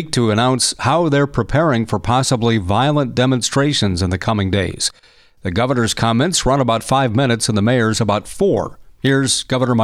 to announce how they're preparing for possibly violent demonstrations in the coming days. The governor's comments run about five minutes and the mayor's about four. Here's Governor